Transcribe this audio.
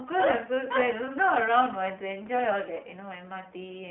of course I'm so sad I'm not around what to enjoy all that you know m_r_t